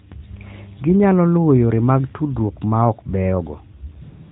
Ginyalo luwo yore mag tudruok ma ok beyogo.